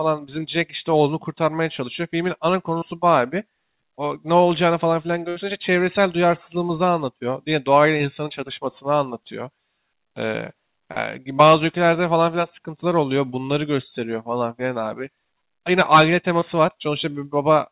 falan. Bizim Jack işte oğlunu kurtarmaya çalışıyor. Filmin ana konusu bu abi. O ne olacağını falan filan görüyorsun. İşte çevresel duyarsızlığımızı anlatıyor. Yine doğayla insanın çatışmasını anlatıyor. Ee, ha, bazı ülkelerde falan filan sıkıntılar oluyor. Bunları gösteriyor falan filan abi. Yine aile teması var. Sonuçta bir baba